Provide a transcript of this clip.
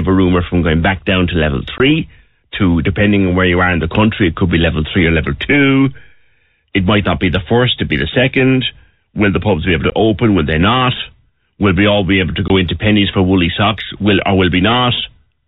of a rumour from going back down to level three to, depending on where you are in the country, it could be level three or level two. It might not be the first, it'd be the second. Will the pubs be able to open? Will they not? Will we all be able to go into Penneys for woolly socks? Will or will we not?